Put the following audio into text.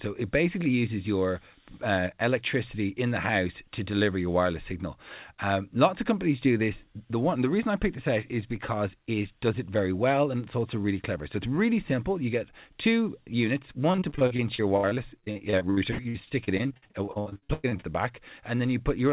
So it basically uses your uh, electricity in the house to deliver your wireless signal. Um, lots of companies do this. The one, the reason I picked this out is because it does it very well, and it's also really clever. So it's really simple. You get two units, one to plug into your wireless uh, router. You just stick it in, uh, uh, plug it into the back, and then you put your